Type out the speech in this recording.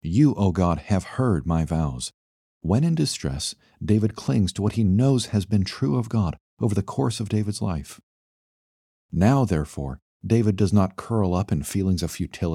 You, O God, have heard my vows. When in distress, David clings to what he knows has been true of God over the course of David's life. Now, therefore, David does not curl up in feelings of futility